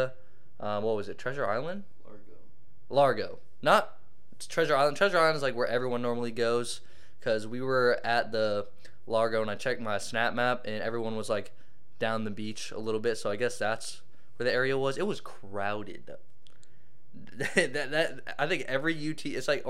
Uh, what was it? Treasure Island? Largo, not Treasure Island. Treasure Island is like where everyone normally goes because we were at the Largo and I checked my snap map and everyone was like down the beach a little bit. So I guess that's where the area was. It was crowded. that, that I think every UT it's like